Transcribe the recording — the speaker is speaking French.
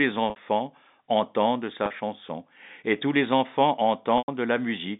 les enfants entendent sa chanson, et tous les enfants entendent la musique,